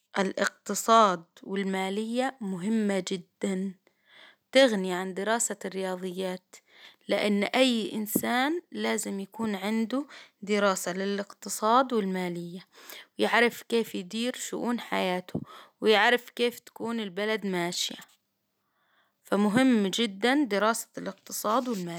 الإقتصاد والمالية مهمة جدا، تغني عن دراسة الرياظيات، لإن أي إنسان لازم يكون عنده دراسة للإقتصاد والمالية، يعرف كيف يدير شؤون حياته، ويعرف كيف تكون البلد ماشية، فمهم جدا دراسة الإقتصاد والمالية.